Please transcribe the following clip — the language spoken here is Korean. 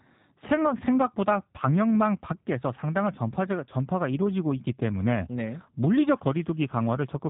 생각 생각보다 방역망 밖에서 상당한 전파제가 전파가 이루어지고 있기 때문에 네. 물리적 거리두기 강화를 적극